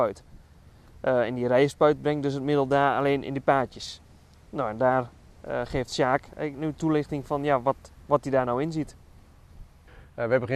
Uh, eh, en die rijenspuit brengt dus het middel daar alleen in die paadjes. Nou, en daar eh, geeft Sjaak eh, nu toelichting van ja, wat, wat hij daar nou in ziet. Eh, we hebben